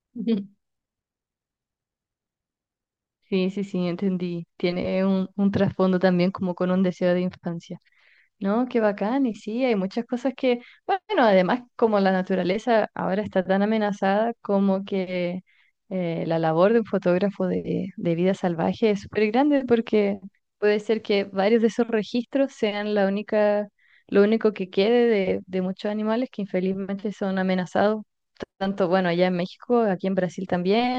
Sí, sí, sí, entendí. Tiene un, un trasfondo también como con un deseo de infancia. No, qué bacán, y sí, hay muchas cosas que, bueno, además como la naturaleza ahora está tan amenazada, como que eh, la labor de un fotógrafo de, de vida salvaje es súper grande porque puede ser que varios de esos registros sean la única, lo único que quede de, de muchos animales que infelizmente son amenazados tanto, bueno, allá en México, aquí en Brasil también,